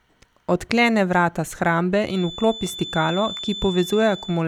Odklene vrata shrambe in vklopi stikalo, ki povezuje